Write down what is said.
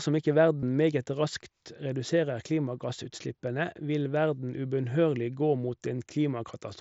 Dersom ikke verden meget raskt reduserer klimagassutslippene vil verden ubønnhørlig gå mot en klimakatastrofe.